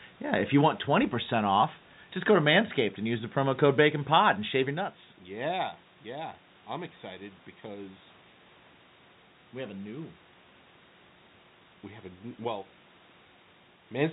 Yeah, if you want 20% off, just go to Manscaped and use the promo code Bacon Pod and shave your nuts. Yeah, yeah. I'm excited because we have a new. We have a well.